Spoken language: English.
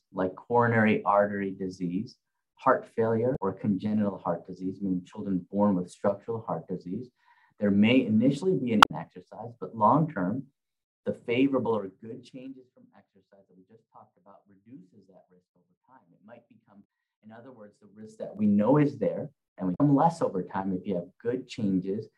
like coronary artery disease, heart failure, or congenital heart disease, meaning children born with structural heart disease, there may initially be an in exercise, but long term, the favorable or good changes from exercise that we just talked about reduces that risk over time. It might become In other words, the risk that we know is there and we become less over time if you have good changes